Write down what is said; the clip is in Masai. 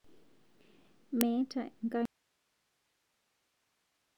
Meeta nkang